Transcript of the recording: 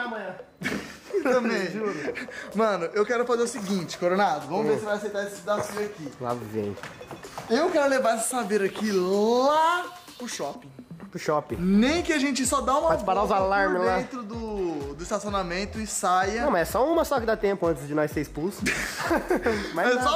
amanhã. Também. Juro. Mano, eu quero fazer o seguinte, Coronado. Vamos hum. ver se vai aceitar esse desafio aqui. Lá vem. Eu quero levar essa saveira aqui lá pro shopping. Pro shopping. Nem que a gente só dá uma Pode parar os alarmes lá. dentro do, do estacionamento e saia. Não, mas é só uma só que dá tempo antes de nós ser expulsos. mas é nada. só